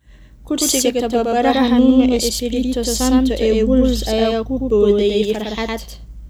Kursiga tababaraha, Nuno Espirito Santo ee Wolves ayaa ku booday farxad.